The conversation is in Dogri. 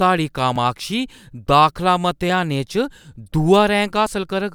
साढ़ी कामाक्षी दाखला मतेहानै च दूआ रैंक हासल करग?